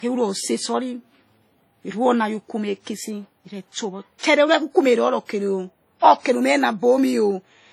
ruro sese or ri he ruioni ayi ukue ume kisi re stor tere ure uku ume roro kere o̱ or kere ume na bi omi o̱